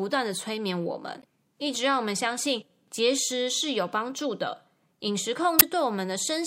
断的催眠我们。一直让我们相信节食是有帮助的，饮食控对我们的身